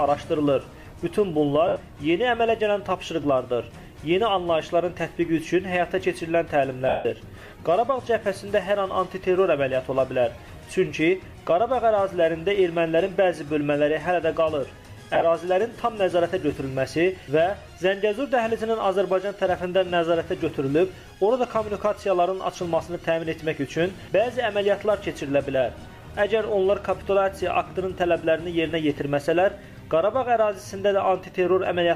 araşdırılır. Bütün bunlar yeni əmələ gələn tapşırıqlardır yeni anlayışların tətbiqi üçün həyata keçirilən təlimlərdir. Qarabağ cəbhəsində hər an antiterror əməliyyatı ola bilər. Çünki Qarabağ ərazilərində ermənilərin bəzi bölmələri hələ də qalır ərazilərin tam nəzarətə götürülməsi və Zəngəzur dəhlizinin Azərbaycan tərəfindən nəzarətə götürülüb, orada kommunikasiyaların açılmasını təmin etmək üçün bəzi əməliyyatlar keçirilə bilər. Əgər onlar kapitulyasiya aktının tələblərini yerinə yetirməsələr, Qarabağ ərazisində də antiterror